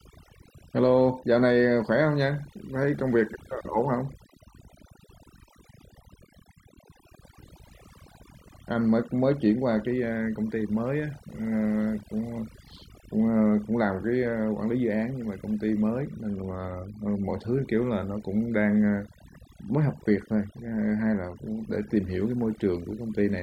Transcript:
Hello, dạo này khỏe không nha? Thấy công việc ổn không? Anh mới mới chuyển qua cái à, công ty mới á, ờ, cũng cũng à, cũng làm cái à, quản lý dự án nhưng mà công ty mới nên là ờ, mọi thứ kiểu là nó cũng đang à, mới học việc thôi, À, hay là cũng để tìm hiểu cái môi trường của công ty này